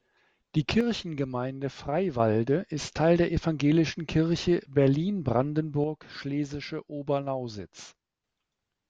Die Kirchengemeinde Freiwalde ist Teil der Evangelischen Kirche Berlin-Brandenburg-schlesische Oberlausitz.